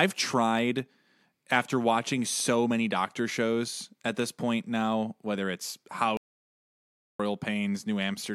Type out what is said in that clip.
I've tried after watching so many doctor shows at this point now, whether it's House, Royal Pains, New